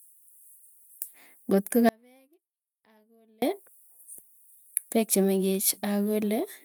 peek chemengeech akole,